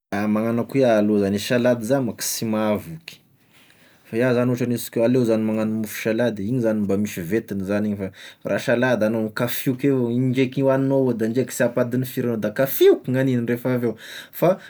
Magnano akoa e iahy aloha zany i salady zany manko sy mahavoky fa iah zany ohatra hanesika hoe aleo zany magnano mofo salady igny zany mba misy ventiny zany igny, fa raha salady anao kafioky avao indraiky hoagnignao, da indraiky sy ampatigne sira da kafioky gn'an'igny refa aveo, fa